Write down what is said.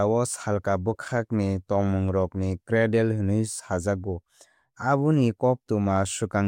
salka bwkhakni tongmungrokni cradle hwnwi sajakgo aboni koktwma swkangni